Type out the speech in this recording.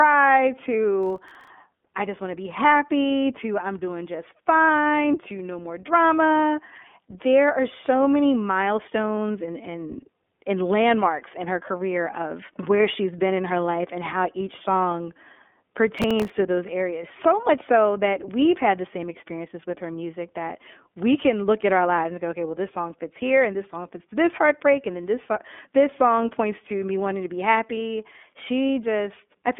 cry to I just want to be happy to I'm doing just fine to no more drama there are so many milestones and, and and landmarks in her career of where she's been in her life and how each song pertains to those areas. So much so that we've had the same experiences with her music that we can look at our lives and go, okay, well, this song fits here, and this song fits this heartbreak, and then this this song points to me wanting to be happy. She just, I feel